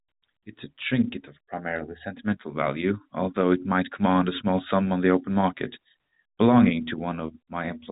It's a trinket of primarily sentimental value, although it might command a small sum on the open market, belonging to one of my